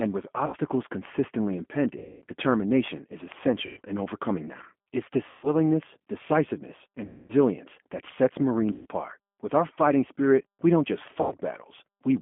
And with obstacles consistently impending, determination is essential in overcoming them. It's this willingness, decisiveness, and resilience that sets Marines apart. With our fighting spirit, we don't just fight battles, we